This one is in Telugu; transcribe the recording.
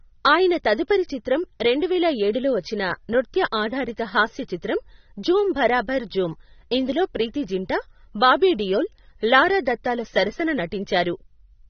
ఆయన తదుపరి చిత్రం రెండువేల ఏడులో వచ్చిన నృత్య ఆధారిత హాస్య చిత్రం ఝూమ్ బరాబర్ ఝూమ్, ఇందులో ప్రీతీ జింటా, బాబీ డియోల్, లారా దత్తాల సరసన నటించారు.